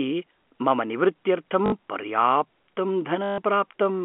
मम निवृत्त्यर्थं पर्याप्तं धनं प्राप्तम्।